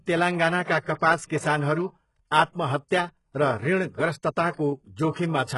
तेलङ्गानाका कपास किसानहरू 'आत्महत्या र ऋणग्रस्तता'को जोखिममा